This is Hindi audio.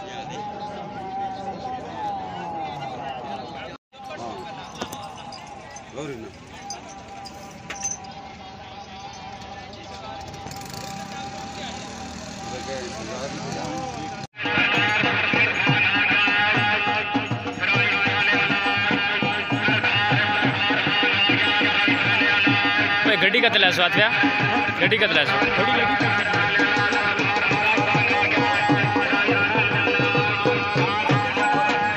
गड्डी कतला स्वाद गड्डी कतला स्वाद